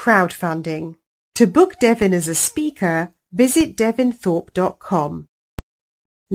crowdfunding. To book Devin as a speaker, visit devinthorpe.com.